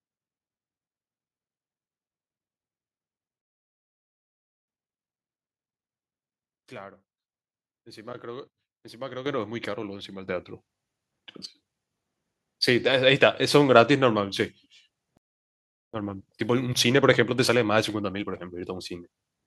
claro. Encima creo, encima creo que no es muy caro lo encima del teatro. Sí, ta- ahí está, es un gratis normal, sí. Normal. Tipo, un cine, por ejemplo, te sale más de 50 mil, por ejemplo, irte a un cine.